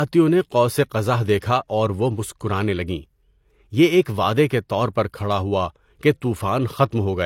دیہاتیوں نے قوس قزح دیکھا اور وہ مسکرانے لگیں۔ یہ ایک وعدے کے طور پر کھڑا ہوا کہ طوفان ختم ہو